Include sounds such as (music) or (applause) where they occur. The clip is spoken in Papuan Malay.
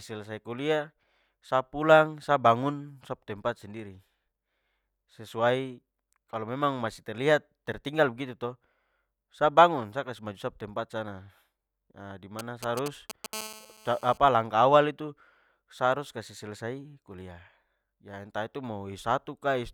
kasih selesaikan kuliah, sa pulang, sa bangun sa pu tempat sendiri. Sesuai kalo memang masih terlihat tertinggal begitu to, sa bangun! Sa kasih maju sa pu tempat sana. Nah dimana sa harus (unintelligible) langkah awal itu sa harus kasih selesai kuliah ya entah itu mo s1 ka